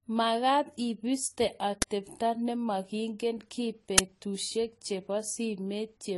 mekat ibiste atebto ne memeken kiy baruesiek chebo simet che